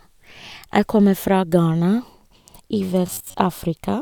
Jeg kommer fra Ghana i Vest-Afrika.